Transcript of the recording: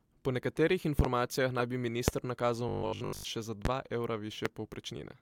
Po nekaterih informacijah naj bi minister nakazal možnost še za dva evra višje povprečnine.